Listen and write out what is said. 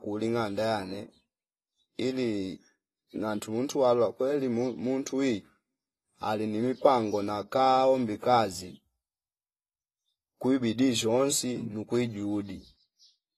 kuli nganda yane ili nantu tumuntwa kweli mu- muntu wii alii ni mipango na kaombi kazi kwibidi shoonsi nukwi juhudi